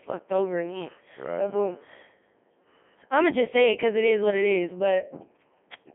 fucked over in end. Right. So boom. I'm going to just say it because it is what it is. But